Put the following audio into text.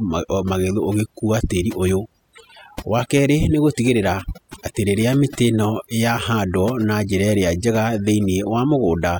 ũgĩkua tĩĩri ũyũ. Wa kerĩ, nĩ gũtigĩrĩra atĩ rĩrĩa mĩtĩ ĩno yahandwo na njĩra ĩrĩa njega thĩiniĩ wa mũgũnda,